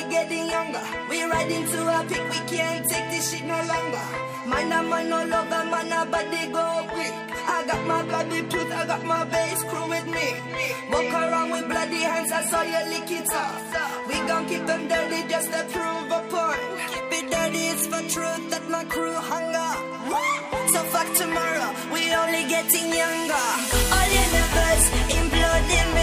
getting younger. We riding to a peak, we can't take this shit no longer. Man, a man, no longer, man, a body go quick. I got my bloody tooth, I got my bass crew with me. Walk around with bloody hands, I saw you lick it off. We gon' keep them dirty just to prove a point. Keep it dirty, it's for truth that my crew hunger. So fuck tomorrow, we only getting younger.